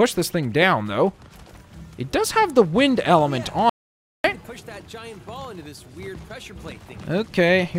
push this thing down, though. It does have the wind element yeah, on right? Okay, here